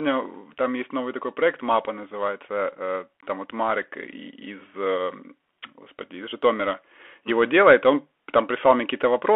сегодня там есть новый такой проект, мапа называется, э, там вот Марик из, э, господи, из Житомира его делает, он там прислал мне какие-то вопросы,